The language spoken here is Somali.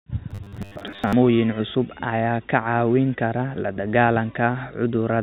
Farsamooyin cusub ayaa kaa caawin kara la dagaalanka cudurada